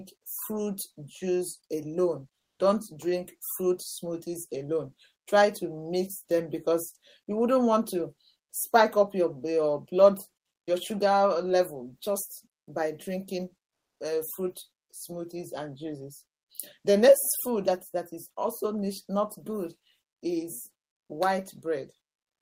fruit juice alone. Don't drink fruit smoothies alone. Try to mix them because you wouldn't want to spike up your, your blood, your sugar level just by drinking uh, fruit smoothies and juices. The next food that, that is also not good is white bread.